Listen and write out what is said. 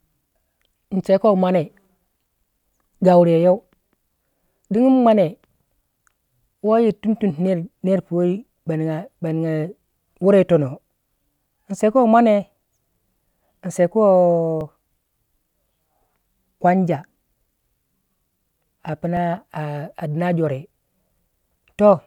nseiko mwanme gauruwo yau digin mwane wo yiringyi tumtum tu nerpuwei ba nigya wurai yi tono yi sekuwei mwane yi sekuwei kwanja apina a dina jore toh